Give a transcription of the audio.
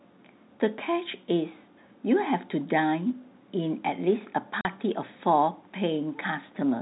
the catch is you have to dine in at least A party of four paying customers